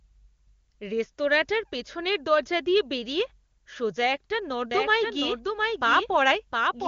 রেস্তোরাঁটার পেছনের দরজা দিয়ে বেরিয়ে সোজা একটা নর্দমায় গিয়ে পা পড়ায়